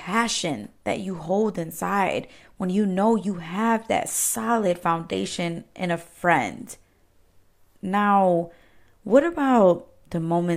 passion that you hold inside when you know you have that solid foundation in a friend. Now, what about the moments